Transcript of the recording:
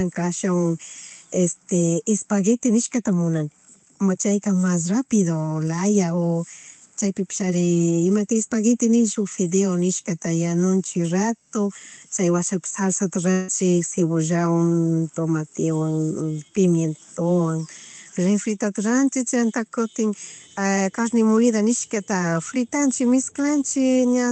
kunanka ashawan este espagueti nishkata munani ima chayta mas rápido laya o chaypipish ari imatik espagueti nishun fideyu nishkata yanunchik rato, chay washapi salsalta runchik cebollawan, tomatewan, pimientowan, refritota ruanchik chaymantaka kutin carne molidata nishkata fritanchik meschanchik ña